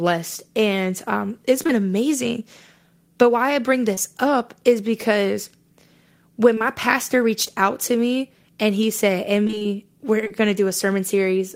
blessed. And um, it's been amazing. But why I bring this up is because when my pastor reached out to me and he said, "Emmy, we're going to do a sermon series